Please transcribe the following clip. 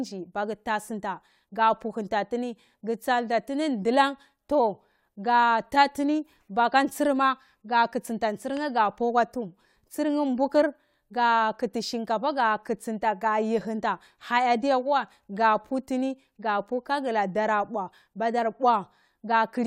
baku tosinta ka mbuhunta tini gu saltatini dulank tah ga tatini baka tsir ma ka kusinta tini ka pu kwa duhum tsir ye bukur ka kuti shinkafa ka kutsinta ka yihinta hie ada kwuwa ka putini ka pukakula ara mbuwa badar mbuwa ka